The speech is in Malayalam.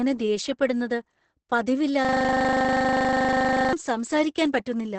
ദേഷ്യപ്പെടുന്നത് പതിവല്ലാത്തകൊണ്ട് സംസാരിക്കാൻ പറ്റുന്നില്ല.